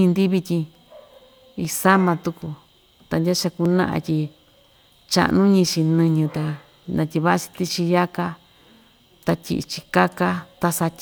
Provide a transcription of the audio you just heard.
nuñi‑ndi vityin isama tuku ta ndyaa cha‑kunaꞌa tyi chaꞌnuñi‑chi nɨñɨ ta natyivaꞌa‑chi tichi yaka ta tyiꞌi‑chi kaka ta